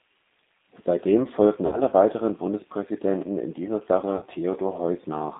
Seitdem folgten alle weiteren Bundespräsidenten in dieser Sache Theodor Heuss nach.